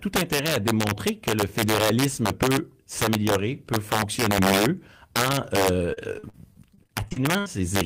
tout intérêt à démontrer que le fédéralisme peut s'améliorer, peut fonctionner mieux en euh, atténuant ces